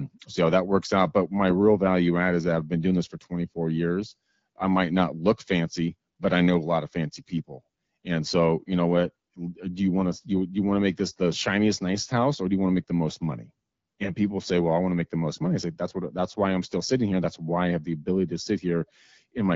see how that works out. But my real value add is that I've been doing this for 24 years. I might not look fancy, but I know a lot of fancy people. And so, you know what? Do you want to you, you want to make this the shiniest, nice house, or do you want to make the most money? and people say, "Well, I want to make the most money." I say, "That's what. That's why I'm still sitting here. That's why I have the ability to sit here in my